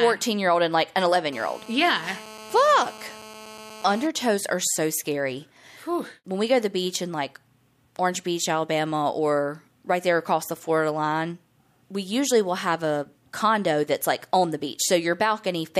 14 year old, and like an 11 year old. Yeah. Fuck. Undertows are so scary. Whew. When we go to the beach in like Orange Beach, Alabama, or right there across the Florida line, we usually will have a condo that's like on the beach. So your balcony